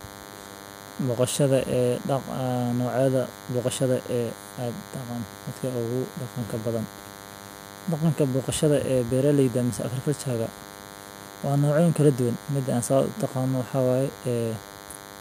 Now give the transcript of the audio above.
Booqashadaa noocyada Waxaa jira noocyo badan oo boqosha ah oo ay ka mid yihiin boqosha casriga ah, boqosha dabiiciga ah, boqosha xildhiban, boqosha la isku daray, boqosha macaan, boqosha qaraha, boqosha la shiiday,